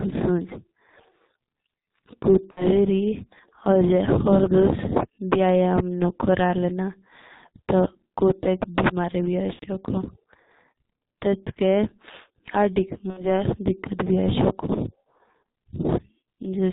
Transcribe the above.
कुत्ते बेरी जो हर दस व्यायाम नू क्राले ना तो कुट्टेक बिमारी भी होई सको टेटके हादी दिकत भी आई